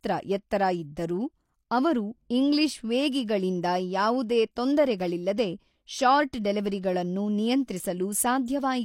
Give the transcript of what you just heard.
ಎತ್ತರ ಇದ್ದರೂ, ಅವರು ಇಂಗ್ಲಿಷ್ ವೇಗಿಗಳಿಂದ ಯಾವುದೇ ತೊಂದರೆಗಳಿಲ್ಲದೆ ಶಾರ್ಟ್‌ ಡೆಲಿವರಿಗಳನ್ನು ನಿಯಂತ್ರಿಸಲು ಸಾಧ್ಯವಾಯಿತು.